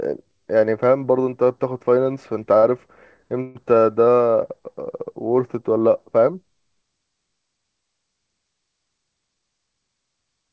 ال- يعني فاهم برضه انت بتاخد فاينانس فانت عارف امتى ده worth it ولا لا فاهم